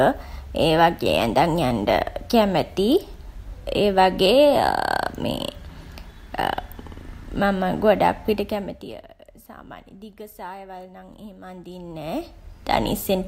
ඒ වගේ ඇඳන් යන්ඩ කැමතියි. ඒ වගේ මේ මම ගොඩක් විට කැමති සාමාන්‍යයෙන් දිග සායවල් නම් එහෙම අඳින් නෑ. දනිස්සෙන්